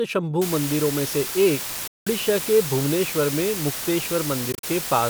अष्टशंभु मंदिरों में से एक, ओडिशा के भुवनेश्वर में मुक्तेश्वर मंदिर के पास